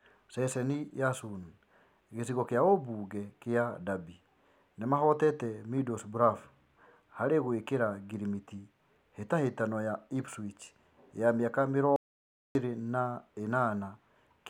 (Ceceni ya Sun) Gĩcigo kĩa ũmbunge kĩa Derby nĩmahotete Middlesbrough harĩ gũĩkĩra ngirimiti hĩtahĩtano ya Ipswich wa mĩaka mĩrongo ĩrĩ ne nana